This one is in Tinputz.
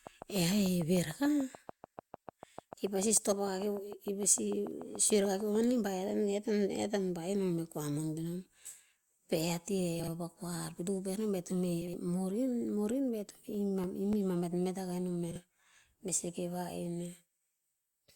A heve rakah, i pasi stop oa ipasi sue rakah manih ba e ton- eh ton antoen va'en non e kua mon penom. Bea ah ti vava kuar ko to upu'eh non ba e to me morin, morin bea to me imima- imima metmet akah non me, me seke va'en inia.